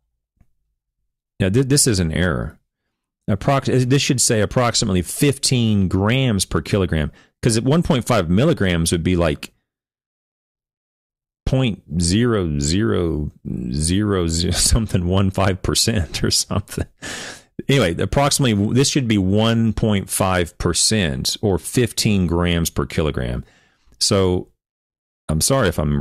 yeah, th- this is an error. Approx- uh, this should say approximately 15 grams per kilogram because at 1.5 milligrams would be like 0.0000 something 15% or something anyway, approximately this should be 1.5% or 15 grams per kilogram. So I'm sorry if I'm